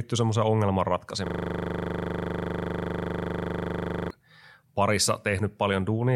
liittyy semmoiseen ongelman ratkaisemiseen. parissa tehnyt paljon duunia